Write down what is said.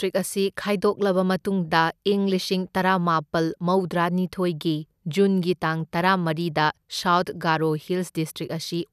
ꯑꯁꯤ ꯈꯥꯏꯗꯣꯛꯂꯕ ꯃꯇꯨꯡꯗ ꯏꯪ ꯂꯤꯁꯤꯡ ꯇꯔꯥꯃꯥꯄꯜ ꯃꯞꯗ꯭ꯔꯥꯅꯤꯊꯣꯢꯒꯤ ꯖꯨꯟꯒꯤ ꯇꯥꯡ ꯇꯔꯥ ꯃꯔꯤꯗ ꯁꯥꯎꯊ ꯒꯥꯔꯣ ꯍꯤꯜꯁ ꯗꯤꯁꯇ꯭ꯔꯤꯛ ꯑꯁꯤ